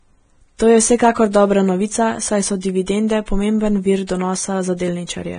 To je vsekakor dobra novica, saj so dividende pomemben vir donosa za delničarje.